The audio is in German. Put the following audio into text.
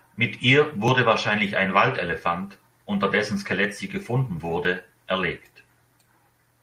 Mit ihr wurde wahrscheinlich ein Waldelefant, unter dessen Skelett sie gefunden wurde, erlegt.